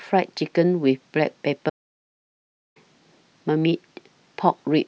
Fried Chicken with Black Pepper Marmite Pork